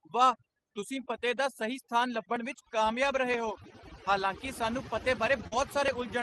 ਵਾਹ! ਤੁਸੀਂ ਪਤੇ ਦਾ ਸਹੀ ਸਥਾਨ ਲੱਭਣ ਵਿੱਚ ਕਾਮਯਾਬ ਰਹੇ ਹੋ, ਹਾਲਾਂਕਿ ਸਾਨੂੰ ਪਤੇ ਬਾਰੇ ਬਹੁਤ ਸਾਰੇ ਉਲਝਣ